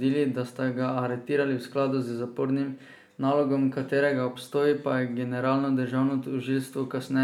trdili, da sta ga aretirali v skladu z zapornim nalogom, katerega obstoj pa je generalno državno tožilstvo kasneje